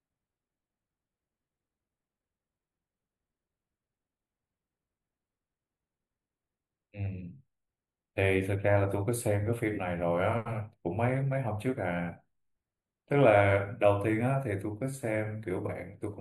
Ừ. Thì thực ra là tôi có xem cái phim này rồi á, cũng mấy mấy hôm trước à. tức là đầu tiên á thì tôi có xem kiểu bạn tôi cũng